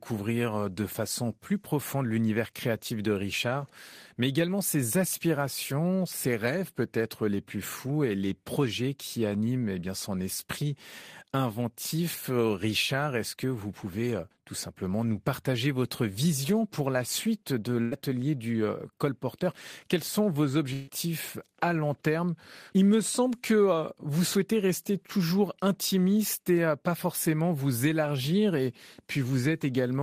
découvrir euh, de façon plus profonde l'univers créatif de Richard, mais également ses aspirations, ses rêves peut-être les plus fous et les projets qui animent eh bien son esprit inventif. Richard, est-ce que vous pouvez tout simplement nous partager votre vision pour la suite de l'atelier du colporteur Quels sont vos objectifs à long terme Il me semble que vous souhaitez rester toujours intimiste et pas forcément vous élargir et puis vous êtes également